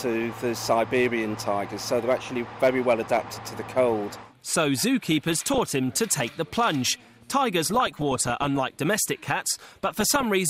to the Siberian tigers, so they're actually very well adapted to the cold. So zookeepers taught him to take the plunge. Tigers like water, unlike domestic cats, but for some reason